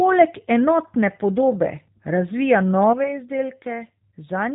Poleg enotne podobe razvija nove izdelke, zanje